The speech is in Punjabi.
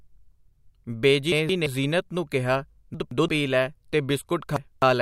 ਬੇਜੀ ਨੇ ਜ਼ੀਨਤ ਨੂੰ ਕਿਹਾ, ਦੁੱਧ ਪੀ ਲੈ ਤੇ ਬਿਸਕੁਟ ਖਾ ਲੈ.